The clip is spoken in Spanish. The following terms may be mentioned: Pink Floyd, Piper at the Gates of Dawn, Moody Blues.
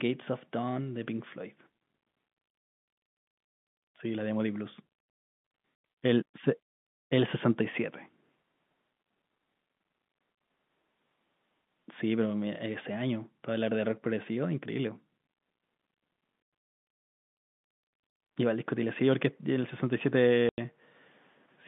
Gates of Dawn de Pink Floyd. Sí, la de Moody Blues. El, se- el sesenta y siete, Sí, pero mira, ese año, para hablar de rock progresivo, increíble. Iba al disco Tile, sí, porque el 67 si